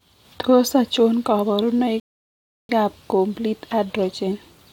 Tos achon kabarunaik ab Complete androgen ?